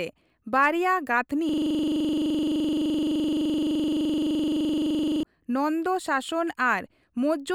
ᱨᱮ ᱵᱟᱨᱭᱟ ᱜᱟᱛᱷᱱᱤ ᱱᱚᱱᱫᱚ ᱥᱟᱥᱚᱱ ᱟᱨ ᱢᱳᱨᱡᱚ